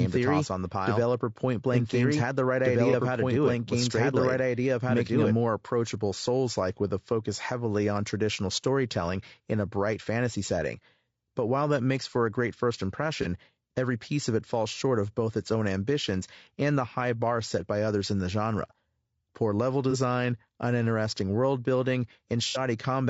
game to toss on the pile. In theory, developer Point Blank Games had the right idea of how to do it with Stray Blade, making a more approachable Souls like with a focus heavily on traditional storytelling in a bright fantasy setting. But while that makes for a great first impression, every piece of it falls short of both its own ambitions and the high bar set by others in the genre. Poor level design, uninteresting world building, and shoddy combat